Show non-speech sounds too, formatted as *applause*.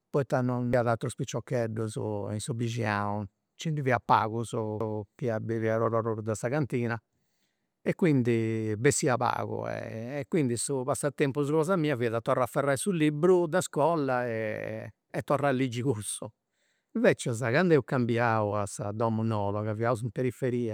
Poita non fiant piciocheddus in su bixinau, nci ndi fiat pagus, *hesitation* biviaus or'oru de sa cantina e quindi bessia pagu e quindi su passatempus cosa mia fiat a torrai afferrai su liburu de iscola e e trrà a ligi cussu. Invecias candu eus cambiau a sa domu noba ca fiaus in periferia,